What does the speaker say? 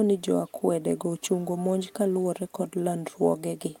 ni jo akwede go ochungo monj kaluwore kod landruoge gi